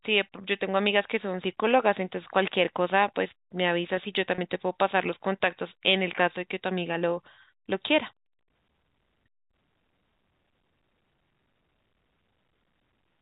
Si de pr- yo tengo amigas que son psicólogas, entonces cualquier cosa, pues me avisas y yo también te puedo pasar los contactos en el caso de que tu amiga lo, lo quiera.